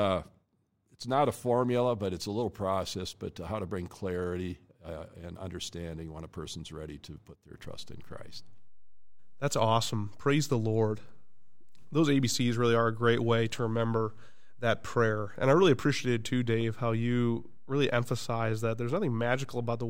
uh, it's not a formula, but it's a little process, but to how to bring clarity uh, and understanding when a person's ready to put their trust in Christ. That's awesome. Praise the Lord. Those ABCs really are a great way to remember that prayer. And I really appreciated too, Dave, how you really emphasized that there's nothing magical about the